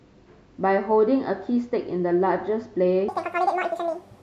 by holding a key stake in the largest player he can consolidate more efficiently